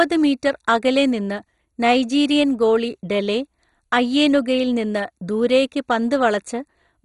metre അകലെ നിന്ന് Nigerian goalie Dele, ഐയെനുഗയിൽ നിന്ന് ദൂരേക്ക്‌ പന്ത് വളച്ച്,